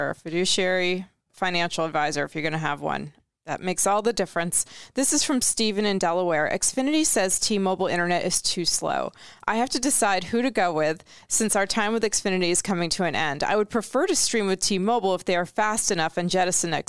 Fiduciary financial advisor if you're going to have one. That makes all the difference. This is from Stephen in Delaware. Xfinity says T Mobile internet is too slow. I have to decide who to go with since our time with Xfinity is coming to an end. I would prefer to stream with T Mobile if they are fast enough and jettison